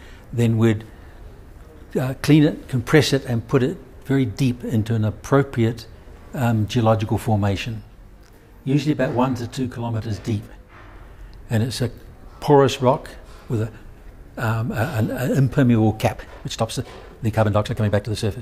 then we'd uh, clean it, compress it, and put it very deep into an appropriate um, geological formation, usually about one to two kilometers deep. And it's a porous rock with a, um, a, an, an, impermeable cap which stops the, the carbon dioxide coming back to the surface.